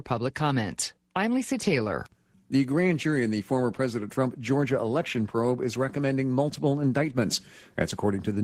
public comment. I'm Lisa Taylor. The grand jury in the former President Trump Georgia election probe is recommending multiple indictments. That's according to the